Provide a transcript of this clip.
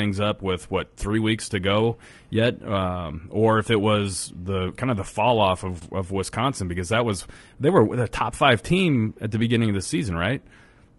things up with what three weeks to go yet, um, or if it was the kind of the fall off of, of Wisconsin because that was they were the top five team at the beginning of the season, right?